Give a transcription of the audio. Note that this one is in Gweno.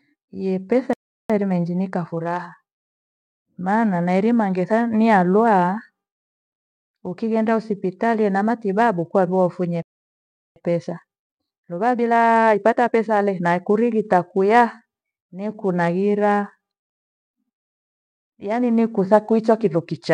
Yie pesa erimanjinika furaha. Maana nairima ngethamia lua ukighenda hospitali ena matibabu kwarua ufunye pesa. Ndobabila ipata pesa hale nakuirigita kuya nikunahira yaani ni kwitha kwicha kitho kichani.